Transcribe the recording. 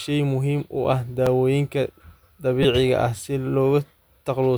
shay muhiim u ah dawooyinka dabiiciga ah si looga takhaluso